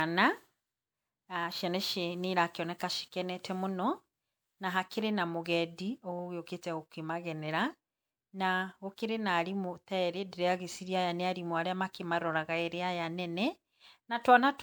ciana ici nĩirakĩoneka cikenete mũno na hakĩrĩ na mũgendi ũgũgĩũkĩte kũmagenera na gũkĩrĩ na arimũ ta erĩ ndĩragĩciria aya nĩarĩa makĩmaroraga aya nene. Na twana